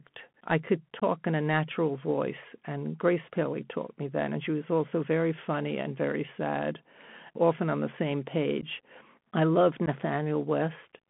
I could talk in a natural voice, and Grace Paley taught me that. And she was also very funny and very sad, often on the same page. I loved Nathanael West,